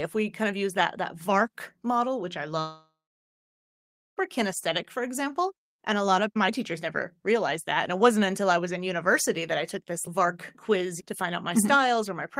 If we kind of use that that VARC model, which I love, kinesthetic, for example. And a lot of my teachers never realized that. And it wasn't until I was in university that I took this VARC quiz to find out my mm-hmm. styles or my